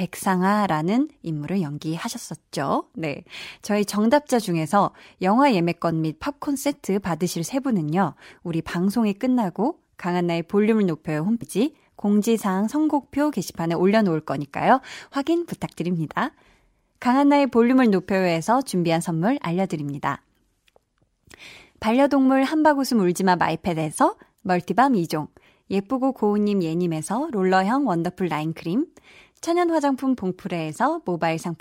백상아라는 인물을 연기하셨었죠. 네. 저희 정답자 중에서 영화 예매권 및 팝콘 세트 받으실 세 분은요. 우리 방송이 끝나고 강한나의 볼륨을 높여요 홈페이지 공지사항 선곡표 게시판에 올려놓을 거니까요. 확인 부탁드립니다. 강한나의 볼륨을 높여요에서 준비한 선물 알려드립니다. 반려동물 한바구음 울지마 마이패드에서 멀티밤 2종, 예쁘고 고운님 예님에서 롤러형 원더풀 라인크림, 천연 화장품 봉프레에서 모바일